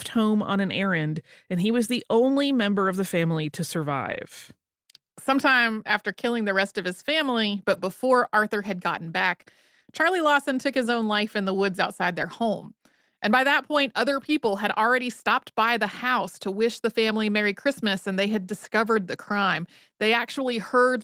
home on an errand, and he was the only member of the family to survive. Sometime after killing the rest of his family, but before Arthur had gotten back, Charlie Lawson took his own life in the woods outside their home. And by that point, other people had already stopped by the house to wish the family Merry Christmas, and they had discovered the crime. They actually heard